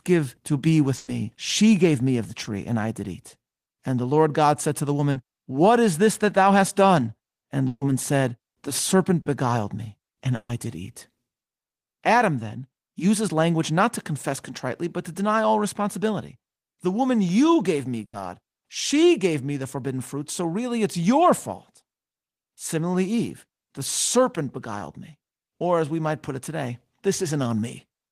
give to be with me, she gave me of the tree, and I did eat. And the Lord God said to the woman, What is this that thou hast done? And the woman said, The serpent beguiled me, and I did eat. Adam then uses language not to confess contritely, but to deny all responsibility. The woman you gave me, God, she gave me the forbidden fruit, so really it's your fault. Similarly, Eve, the serpent beguiled me. Or as we might put it today, this isn't on me.